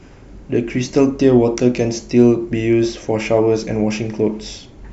the crystal clear water can still be used for showers and washing clothes